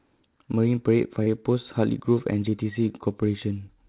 Marine Parade Fire Post Hartley Grove and J T C Corporation